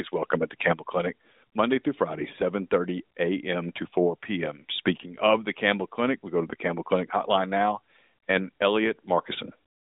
welcome at the Campbell Clinic, Monday through Friday, 7.30 a.m. to 4 p.m. Speaking of the Campbell Clinic, we go to the Campbell Clinic hotline now and Elliot Markuson.